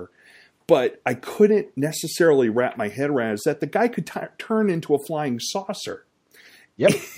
but I couldn't necessarily wrap my head around is that the guy could t- turn into a flying saucer. Yep.